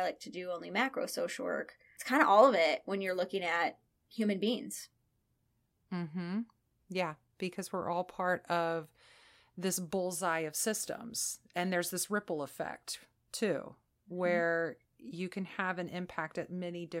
like to do only macro social work it's kind of all of it when you're looking at human beings mm-hmm yeah, because we're all part of this bullseye of systems. And there's this ripple effect too, mm-hmm. where mm-hmm. you can have an impact at many